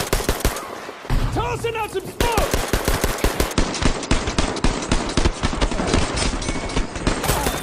Tossing out some smoke!